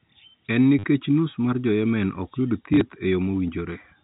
En nikech nus mar Jo-Yemen ok yud thieth e yo mowinjore